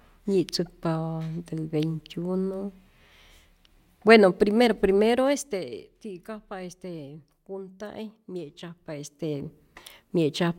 nyi'tzäkpaa del veintiuno, bueno primer primero este ti'kajpa este junta'i mye'tzyajpa este mye'tzyajpa